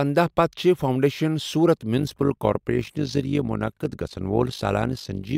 پندہَ پتہٕ چھِ فاؤنڈیشن سورت میونسپل کارپوریشنہٕ ذٔریعہٕ منعقد گژھَن وول سالانہٕ سنجیو